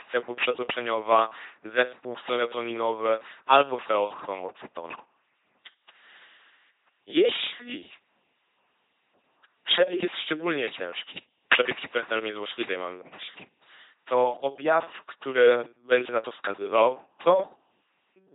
poprzetoczeniowa, zespół serotoninowy albo feochromocytoma. Jeśli przebieg jest szczególnie ciężki, przebieg hipertermii złośliwej mam na myśli, to objaw, który będzie na to wskazywał, to